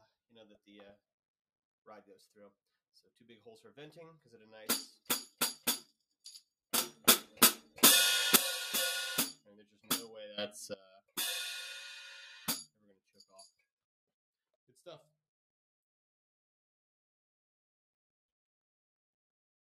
you know that the uh, rod goes through. So two big holes for venting because it a nice. And there's just no way that's uh, ever gonna choke off. Good stuff.